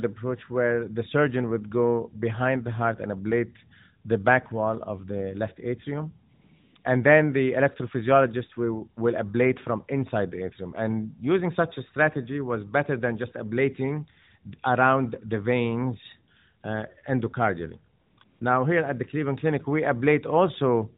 approach where the surgeon would go behind the heart and ablate the back wall of the left atrium and then the electrophysiologist will, will ablate from inside the atrium. And using such a strategy was better than just ablating around the veins uh, endocardially. Now, here at the Cleveland Clinic, we ablate also